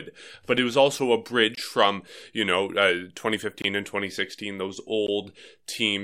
But it was also a bridge from, you know, uh, 2015 and 2016, those old teams